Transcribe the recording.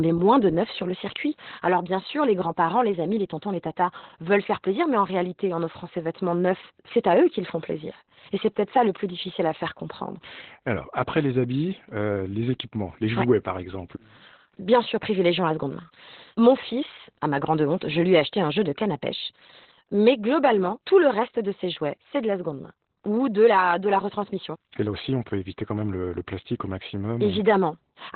met moins de neuf sur le circuit. Alors bien sûr, les grands-parents, les amis, les tontons, les tatas veulent faire plaisir, mais en réalité, en offrant ces vêtements neufs, c'est à eux qu'ils font plaisir. Et c'est peut-être ça le plus difficile à faire comprendre. Alors, après les habits, euh, les équipements, les jouets par exemple bien sûr privilégions la seconde main. Mon fils, à ma grande honte, je lui ai acheté un jeu de canne à pêche. Mais globalement, tout le reste de ces jouets, c'est de la seconde main ou de la, de la retransmission. Et là aussi, on peut éviter quand même le, plastique au maximum. Évidemment.